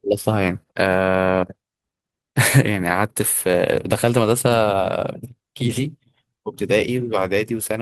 خلصتها يعني آه، يعني قعدت في دخلت مدرسة كيجي وابتدائي واعدادي وثانوي